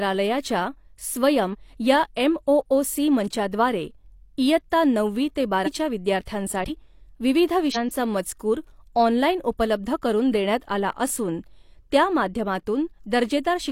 मंत्रालयाच्या स्वयम या एमओओसी मंचाद्वारे इयत्ता नववी ते बारावीच्या विद्यार्थ्यांसाठी विविध विषयांचा मजकूर ऑनलाईन उपलब्ध करून देण्यात आला असून, त्या माध्यमातून दर्जेदार